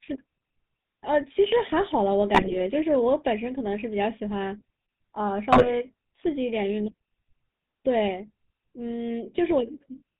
呃，其实还好了，我感觉就是我本身可能是比较喜欢，呃，稍微刺激一点运动。对，嗯，就是我就